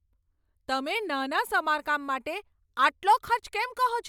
તમે નાના સમારકામ માટે આટલો ખર્ચ કેમ કહો